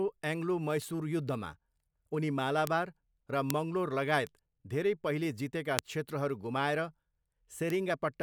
Anglo Mysore युद्धमा, उनी मालाबार र मङ्गलोर लगायत धेरै पहिले जितेका क्षेत्रहरू गुमाएर सेरिङ्गापट्टनमको